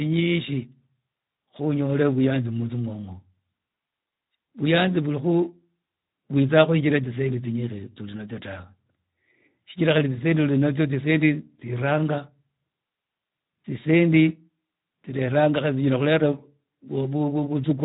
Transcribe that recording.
Buyanzi bur hi khu bwutsa khjira tsisendi tsinyihsi tsia oli na tsio tawe tsijira khali tsisendi ni uli natsio tsisendi tsiranga tsendi tsireranga khali tsinyala khulera bu butsuu